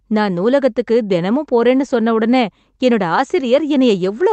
நான் நூலகத்துக்கு தினமும் போறேன்னு சொன்ன உடனே என்னோட ஆசிரியர் என்னய எவ்வளவு